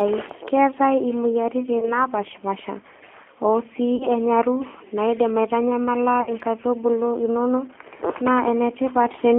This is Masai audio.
keetai imoyiaritin napashipasha naidim aitanyamala nkaitubulu inonok na enetipat